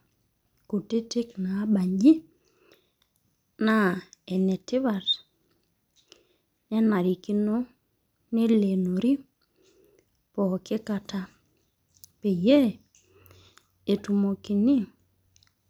kutitik naabaji. naa ene tipat nemarikino neleenori. pooki kata peyie etumokini